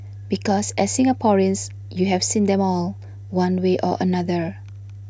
because as Singaporeans you have seen them all one way or another